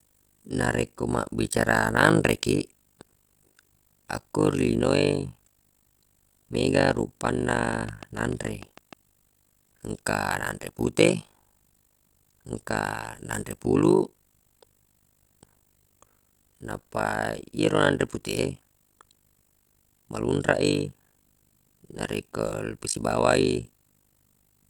Narekko mabbicara nanre kiq akko lino e mega rupanna nanre engka nanre pute engka nanre puluq nappa yero nanre pute e malunraq i narekko ipasibawai